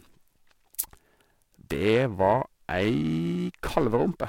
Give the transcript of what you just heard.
Det var ei kalverumpe.